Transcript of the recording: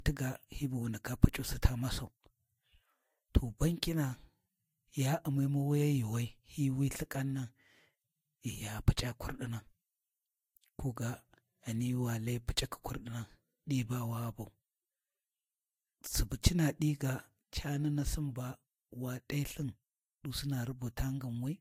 ga hi bu wu ndaka Puc’usi ta masau, to bankina ya U’mi mu wuya yuuwai hi wi lthikanna ghi ya puc’a kurɗina ko ga ghani wa Lai puc’akhi kurdina ɗi ba wa bau, subu cina ɗi ga cani nasin ba wa t’ai lthin ɗusina rubuta nginwi,